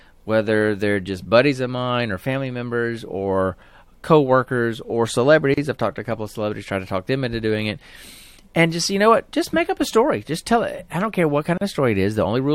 whether they're just buddies of mine or family members or co-workers or celebrities. I've talked to a couple of celebrities, trying to talk them into doing it. And just you know what? Just make up a story. Just tell it. I don't care what kind of story it is. The only rules